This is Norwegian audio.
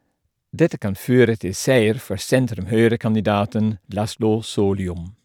Dette kan føre til seier for sentrum-høyrekandidaten Laszlo Solyom.